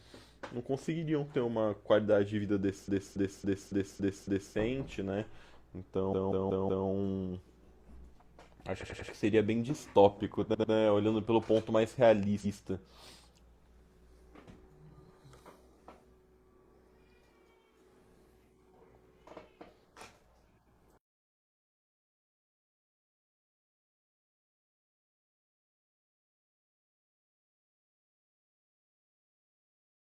não conseguiriam ter uma qualidade de vida decente, né? Então, acho que seria bem distópico, né? Olhando pelo ponto mais realista.